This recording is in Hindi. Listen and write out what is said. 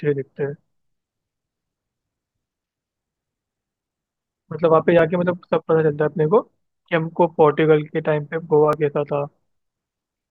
अच्छे दिखते हैं मतलब वहाँ पे जाके मतलब सब पता चलता है अपने को कि हमको पोर्टुगल के टाइम पे गोवा कैसा था